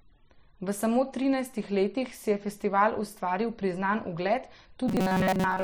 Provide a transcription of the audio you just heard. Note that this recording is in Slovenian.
V samo trinajstih letih si je festival ustvaril priznan ugled tudi na mednarodni